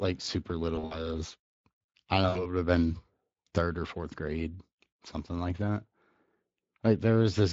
like super little. I was, I don't would have been third or fourth grade, something like that. Like there was this